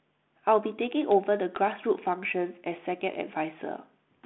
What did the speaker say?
I'll be taking over the grassroots functions as second adviser